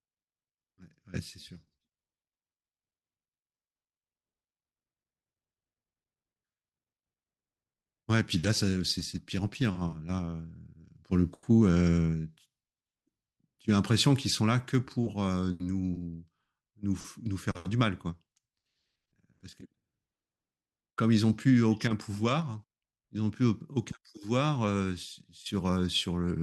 ouais, ouais, c'est sûr. Ouais, puis là, ça- c'est c'est de pire en pire. hein. Là, euh, pour le coup, euh, tu as l'impression qu'ils sont là que pour euh, nous, nous, f- nous faire du mal, quoi. Parce que comme ils n'ont plus aucun pouvoir, ils n'ont plus au- aucun pouvoir euh, su- sur, euh, sur le,